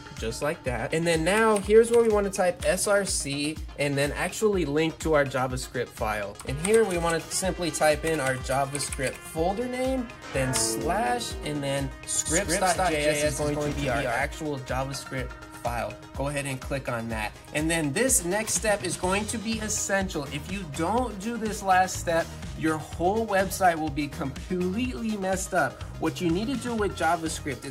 just like that. And then now here's where we wanna type src and then actually link to our JavaScript file. And here we wanna simply type in our JavaScript folder name, then slash, and then scripts.js is going to be our actual JavaScript file. Go ahead and click on that. And then this next step is going to be essential. If you don't do this last step, your whole website will be completely messed up. What you need to do with JavaScript is